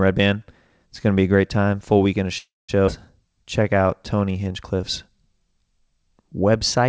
Redban. It's going to be a great time. Full weekend of shows. Check out Tony Hinchcliffe's website